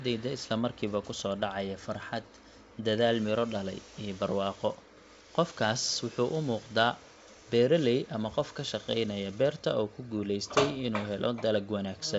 isla markiiba ku soo dhacaya farxad, dadaal miro dhalay, iyo barwaaqo. Qofkaas waxa uu u muuqdaa beeraley ama qof ka shaqeynaya beerta oo ku guuleystay inuu helo dalag wanaagsan.